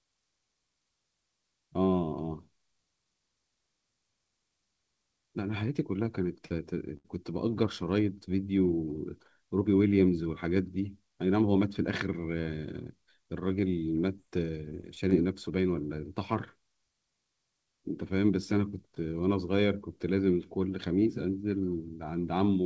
اه اه لا انا حياتي كلها كانت ت- كنت باجر شرايط فيديو روبي ويليامز والحاجات دي اي نعم هو مات في الاخر آه، الراجل مات آه، شانق نفسه باين ولا انتحر انت فاهم بس انا كنت وانا صغير كنت لازم كل خميس انزل عند عمه